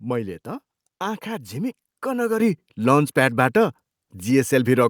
मैले त आँखा झिमिक्क नगरी लन्चप्याडबाट जिएसएलभी